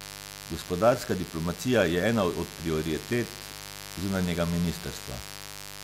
Gospodarska diplomacija je ena od prioritet zunanjega ministrstva.